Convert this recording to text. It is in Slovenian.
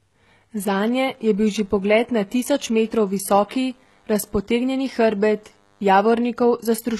Zanje je bil že pogled na tisoč metrov visoki, razpotegnjeni hrbet Javornikov